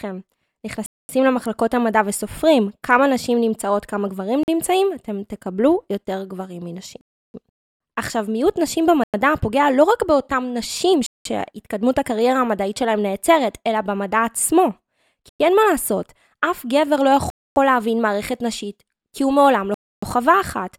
נכנסים למחלקות המדע וסופרים כמה נשים נמצאות, כמה גברים נמצאים, אתם תקבלו יותר גברים מנשים. עכשיו, מיעוט נשים במדע פוגע לא רק באותן נשים שהתקדמות הקריירה המדעית שלהן נעצרת, אלא במדע עצמו. כי אין מה לעשות, אף גבר לא יכול להבין מערכת נשית, כי הוא מעולם לא חווה אחת.